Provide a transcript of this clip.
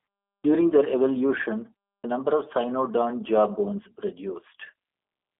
During their evolution, the number of cynodont jaw bones reduced.